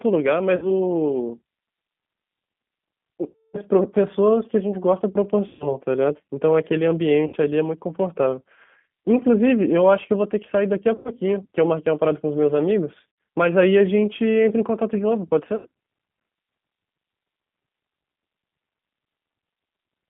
lugar, mas o, o as pro- pessoas que a gente gosta proporcionam, tá ligado? Então aquele ambiente ali é muito confortável. Inclusive, eu acho que eu vou ter que sair daqui a pouquinho, que eu marquei uma parada com os meus amigos, mas aí a gente entra em contato de novo, pode ser?